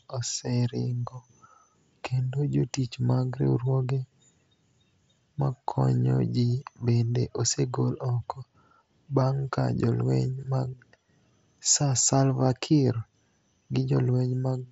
oserinigo, kenido jotich mag riwruoge makoniyo ji benide osegol oko, banig ' ka jolweniy mag Sir Saalva Kirr gi jolweniy mag